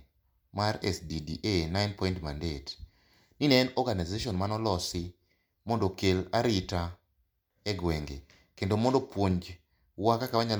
mar SDDA nine point mandate ni en organization mane olosi mondo okel arita e gwenge kendo mondo opuonjwa kaka wanyo